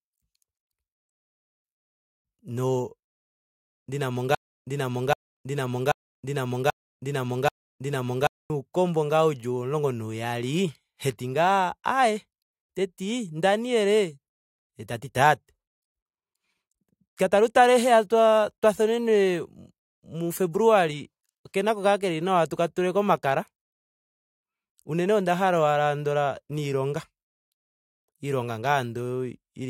No- ndina mo nuukombo ngaa uli omulonga na uyali. heti ngaa ayee teti daniel ee. ye tati "taatee"ka tale utale heya twa- twa thonene mu febuluali okena oku kala keli nawa tuka tule komakala. Unene onda hala owala andola niilonga. Iilonga ngaa andola